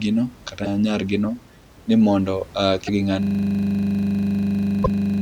wuodgino kata nyargino ni mondo gi ng'ani